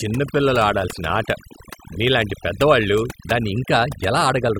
చిన్న పిల్లలు ఆడాల్సిన ఆట. మీలాంటి పెద్దవాళ్ళు దాన్ని ఇంకా ఎలా ఆడగలరు?